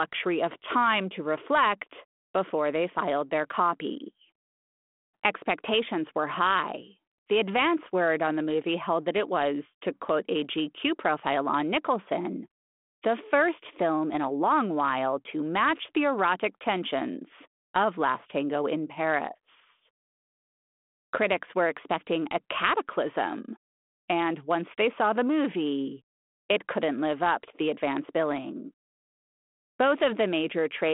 luxury of time to reflect before they filed their copy. Expectations were high. The advance word on the movie held that it was, to quote a GQ profile on Nicholson, the first film in a long while to match the erotic tensions of Last Tango in Paris critics were expecting a cataclysm. And once they saw the movie, it couldn't live up to the advance billing. Both of the major trade